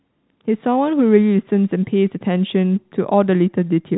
he's someone who really listens and pays attention to all the little